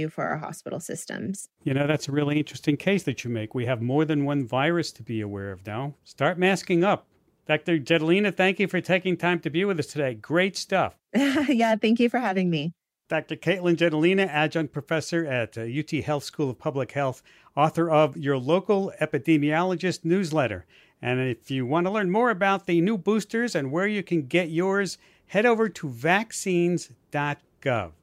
for our hospital systems. You know, that's a really interesting case that you make. We have more than one virus to be aware of now. Start masking up. Dr. Jetelina, thank you for taking time to be with us today. Great stuff. yeah, thank you for having me. Dr. Katelyn Jetelina, adjunct professor at UT uh, Health School of Public Health, author of Your Local Epidemiologist newsletter. And if you want to learn more about the new boosters and where you can get yours, head over to vaccines.gov.